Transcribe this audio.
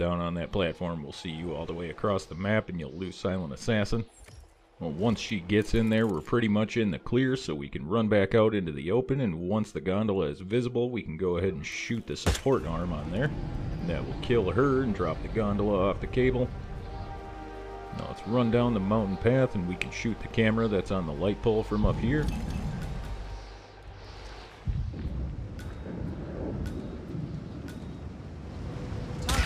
down on that platform will see you all the way across the map and you'll lose Silent Assassin. Well, once she gets in there, we're pretty much in the clear, so we can run back out into the open, and once the gondola is visible, we can go ahead and shoot the support arm on there. and That will kill her and drop the gondola off the cable. Now let's run down the mountain path, and we can shoot the camera that's on the light pole from up here.